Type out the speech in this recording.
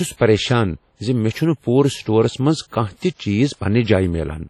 چھس پریشان ز مےٚ چھنہٕ پورٕ سٹورس منٛز کانہہ تہ چیز پننہ جایہ میلان۔